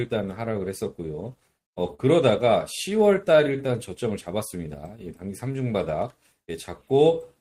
일단 하락을 했었고요 어, 그러다가 10월 달 일단 저점을 잡았습니다 예, 단기 3중 바닥 예, 작고